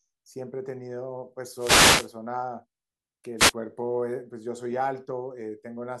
Siempre he tenido, pues soy una persona que el cuerpo, eh, pues yo soy alto, eh, tengo una